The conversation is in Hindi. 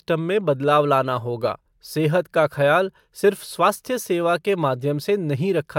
में बदलाव लाना होगा, सेहत का खयाल सिर्फ स्वास्थ्य सेवा के माध्यम से नहीं रखा